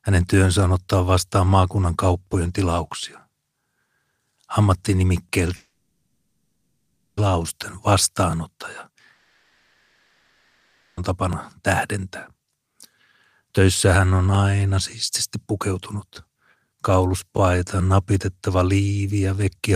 Hänen työnsä on ottaa vastaan maakunnan kauppojen tilauksia. Ammattinimikkeeltään ATK-tilausten vastaanottaja – on tapana tähdentää. Töissä hän on aina siististi pukeutunut. Kauluspaita, napitettava liivi ja vekkihame,